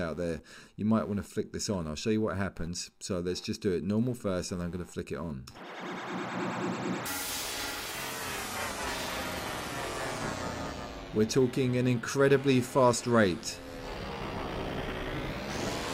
out there, you might want to flick this on. I'll show you what happens. So let's just do it normal first and I'm going to flick it on. We're talking an incredibly fast rate.